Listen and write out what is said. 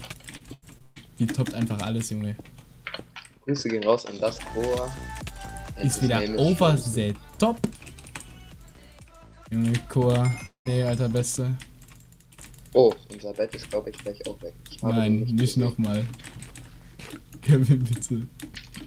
Die toppt einfach alles, Junge. Grüße gehen raus an das Chor. Ist wieder over the top. Junge, Chor, René, alter Beste. Oh, unser Bett ist, glaube ich, gleich auch weg. Ich Nein, nicht, nicht nochmal. Kevin, bitte.